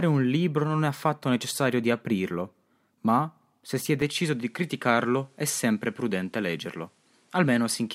un libro non è affatto necessario di aprirlo, ma se si è deciso di criticarlo è sempre prudente leggerlo, almeno sinché